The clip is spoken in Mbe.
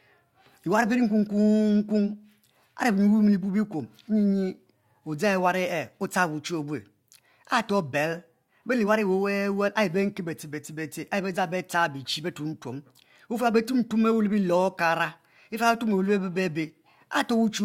biwar biri nkukukun, are biyu bue bi buo le bekuom nyi odzang ewa aio octcar wuchi obu are to lo beil beri le war ayi iri benke be te be be te ayi be dzang betuom tuom ufe ha be tuo tuo le bilor okara afe betuomo lebe be be are wuchi